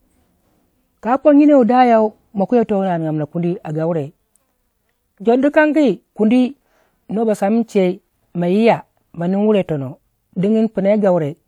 ka pon gyinou wu dayau ma kweto wuna a nigamina kuni a gaure jor dikan gi kundi no ba samin chei ma yiya ma nin wurai yi tona ton pina yi gaure